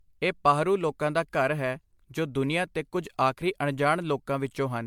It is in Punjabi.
ਇਹ ਪਾਹਰੂ ਲੋਕਾਂ ਦਾ ਘਰ ਹੈ, ਜੋ ਦੁਨੀਆ ਦੇ ਕੁੱਝ ਆਖਰੀ ਅਣਜਾਣ ਲੋਕਾਂ ਵਿੱਚੋਂ